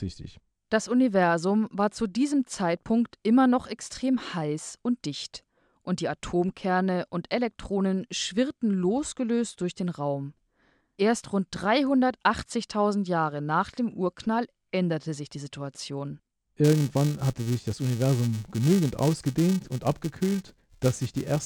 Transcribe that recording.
durchsichtig. Das Universum war zu diesem Zeitpunkt immer noch extrem heiß und dicht, und die Atomkerne und Elektronen schwirrten losgelöst durch den Raum. Erst rund 380.000 Jahre nach dem Urknall änderte sich die Situation. Irgendwann hatte sich das Universum genügend ausgedehnt und abgekühlt, dass sich die ersten